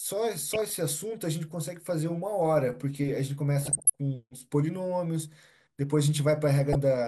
só, só esse assunto a gente consegue fazer uma hora, porque a gente começa com os polinômios, depois a gente vai para a regra da,